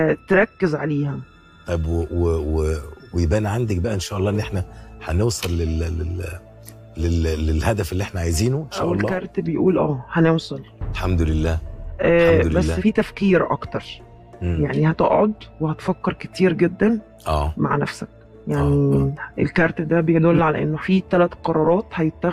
آه، تركز عليها طيب ويبان عندك بقى ان شاء الله ان احنا هنوصل لل, لل... للهدف اللي احنا عايزينه ان شاء الله الكارت بيقول اه هنوصل الحمد لله آه، الحمد لله بس في تفكير اكتر مم. يعني هتقعد وهتفكر كتير جدا اه مع نفسك يعني أوه. آه. الكارت ده بيدل على انه في ثلاث قرارات هيتاخدوا